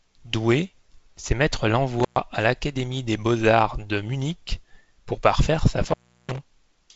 Doué, ses maîtres l'envoient à l'Académie des beaux-arts de Munich pour parfaire sa